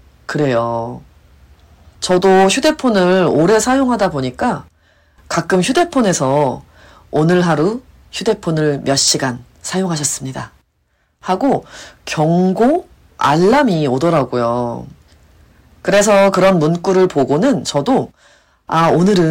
그래요. 저도 휴대폰을 오래 사용하다 보니까 가끔 휴대폰에서 오늘 하루 휴대폰을 몇 시간 사용하셨습니다. 하고 경고 알람이 오더라고요. 그래서 그런 문구를 보고는 저도 아, 오늘은